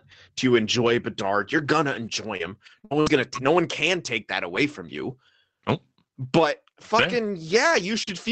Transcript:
to enjoy Bedard, you're gonna enjoy him. No one's gonna, no one can take that away from you. Nope. But fucking yeah, you should feel